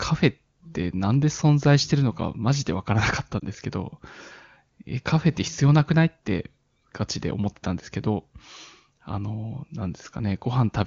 カフェってってなんで存在してるのかマジでわからなかったんですけど、え、カフェって必要なくないってガチで思ってたんですけど、あの、なんですかね、ご飯食